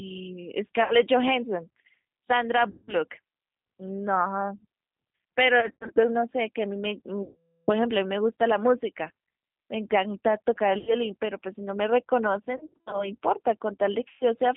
Y Scarlett Johansson, Sandra Bullock. No, pero de pronto no sé, que a mí me, mm, por ejemplo, a mí me gusta la música. Me encanta tocar el violín, pero pues si no me reconocen, no importa. Con tal de que yo sea